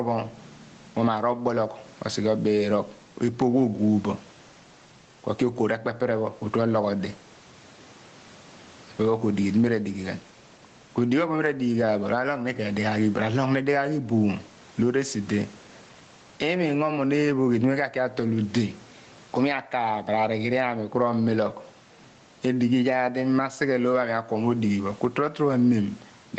pho ku omar abulogh ku osighe obpurogh rogogh pho oguph bo ku oki oko rekpepere pho otu ologhodi ophon pho ku odighi ghan bio odighi pho opo mi radighe gham bo raloogh ni ken dighaagh iboom loor esi atol ade ku mi akaaph la arighi ami ku romilogh edighi iyaar di mi me sighe loor ani akwom odighi pho ku totoru amem mi